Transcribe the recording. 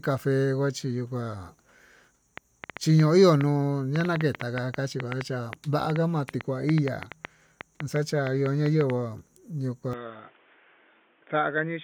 café kuachí yuu uá chino iho ño'o ña naketaka ngua kachí maechá vanga matikuá iya'á, ichachia ño'o nayenguó tikua ya'a